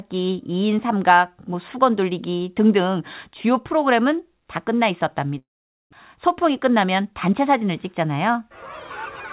2인 삼각, 뭐 수건 돌리기 등등 주요 프로그램은 다 끝나 있었답니다. 소풍이 끝나면 단체 사진을 찍잖아요.